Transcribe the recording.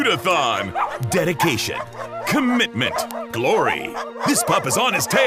Cutathon. Dedication, Commitment. Glory. This pup is on his tail.